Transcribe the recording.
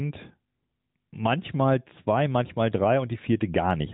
sind manchmal zwei, manchmal drei und die vierte gar nicht